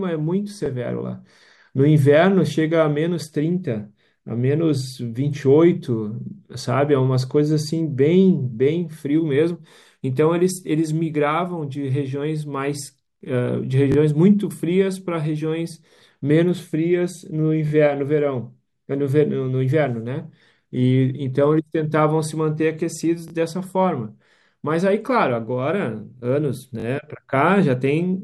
é muito severo lá. No inverno chega a menos 30, a menos 28, sabe? É umas coisas assim bem, bem frio mesmo. Então eles, eles migravam de regiões mais, eh, de regiões muito frias para regiões menos frias no inverno, no verão, eh, no, ver- no no inverno, né? E então eles tentavam se manter aquecidos dessa forma. Mas aí, claro, agora, anos, né, para cá, já tem,